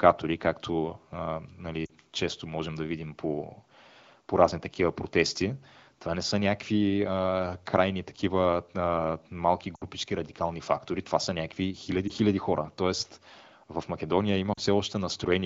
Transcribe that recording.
провокатори, както а, нали, често можем да видим по, по разни такива протести. Това не са някакви а, крайни такива а, малки групички радикални фактори. Това са някакви хиляди-хиляди хора. Тоест, в Македония има все още настроения